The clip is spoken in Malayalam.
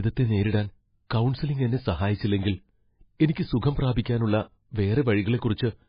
നേരിടാൻ കൗൺസിലിംഗ് എന്നെ സഹായിച്ചില്ലെങ്കിൽ എനിക്ക് സുഖം പ്രാപിക്കാനുള്ള വേറെ വഴികളെക്കുറിച്ച്